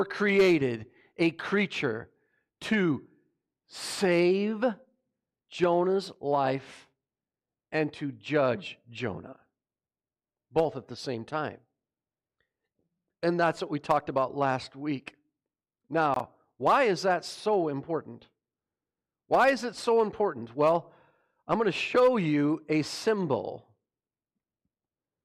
created a creature to save Jonah's life and to judge Jonah, both at the same time. And that's what we talked about last week. Now, why is that so important? Why is it so important? Well, I'm going to show you a symbol